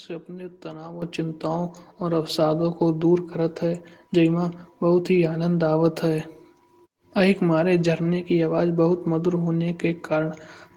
अपनी तनाव चिंता और अवसादों को दर करत है। जय मा बहुत है आनंद आवत है। यह के मारे झरने की आवाज बहुत मधुर होने के कारण